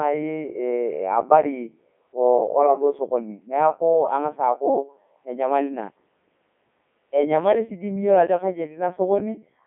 nai abari oladuo sokoni na kengasa aaku enyanali ina enyamali sii amu myiolo eneti enasokoni